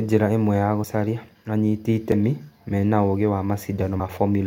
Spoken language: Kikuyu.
njĩta ĩmwe ya gũcaria anyitĩ itemi mena ũũgĩ wa macindano ma Formula